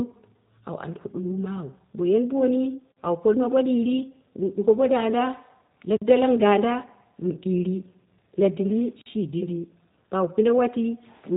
awo anko duk womawu bo yini booni awu purma bo ɗiiri wun ɗuko bo daanda la dalang daanda wun ɗiiri, na dindi shi dindi bo awu pinde wati wun